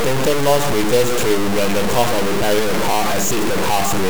total loss refers to when the cost of repairing a car exceeds the car's